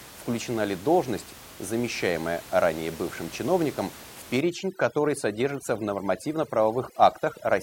включена ли должность, замещаемая ранее бывшим чиновником, в перечень, который содержится в нормативно-правовых актах